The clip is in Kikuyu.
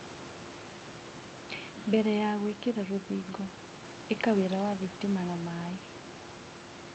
Mbere ya gũĩkĩra rũthingo, ĩka wĩra wa thitima na maaĩ.